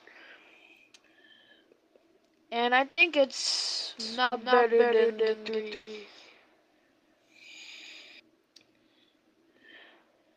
And I think it's not better than the 3.